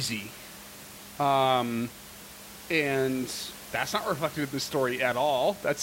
Um and that's not reflected in the story at all. That's